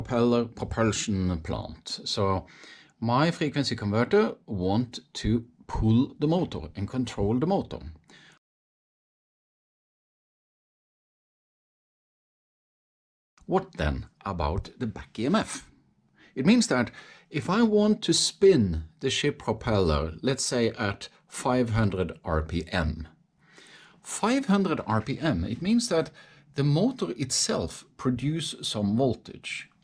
propeller propulsion plant. So my frequency converter want to pull the motor and control the motor. What then about the back EMF? It means that if I want to spin the ship propeller, let's say at 500 RPM, 500 RPM, it means that the motor itself produces some voltage.